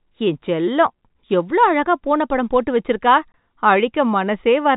என் செல்லம், எவ்ளோ அழகா பூன படம் போட்டு வெச்சிருக்கா... அழிக்க மனசே